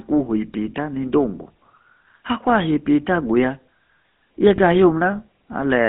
kun hei epa eta ni yeindon gwu. Akung a'hei epa eta agwuga ye gra ayom na, ahe